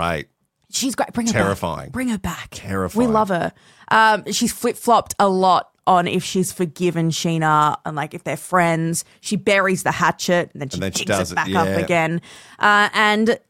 great. She's great. Bring her Terrifying. Back. Bring her back. Terrifying. We love her. Um, she's flip flopped a lot on if she's forgiven Scheana and like if they're friends. She buries the hatchet and then she, and then she digs it back it, yeah. up again. Uh, and